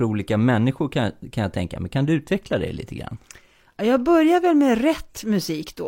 olika människor kan, kan jag tänka mig. Kan du utveckla det lite grann? Jag börjar väl med rätt musik då,